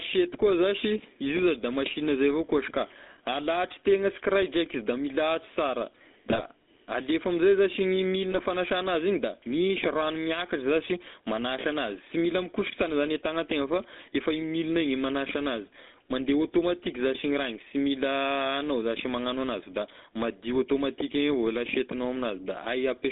lasiety koa zashy izy io za da machine zay avao koa izy ka, alahatry tegna sy karaidraika izy da milahatry sara, da alefa amizay zashy ny miligna fagnasagna azy igny da misy ragno miakatra zashy magnasa anazy, sy mila mikosoka sana zany e tagna tegna fa efa igny miligna igny magnasa anazy, mandeha automatique zashy igny raha igny sy mila agnao zashy e magnano anazy fa da madio automatique eo avao lasietignao aminazy da hay ampiasay